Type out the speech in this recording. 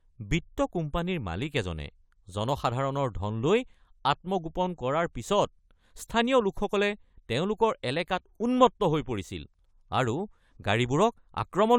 বিত্ত কোম্পানীৰ মালিক এজনে জনসাধাৰণৰ ধন লৈ আত্মগোপন কৰাৰ পিছত স্থানীয় লোকসকলে তেওঁলোকৰ এলেকাত উন্মত্ত হৈ পৰিছিল আৰু গাড়ীবোৰক আক্ৰমণ